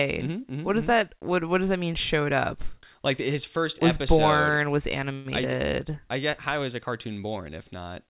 way. Mm-hmm, mm-hmm, what does mm-hmm. that what what does that mean showed up? Like his first was episode born was animated. I, I get how is a cartoon born if not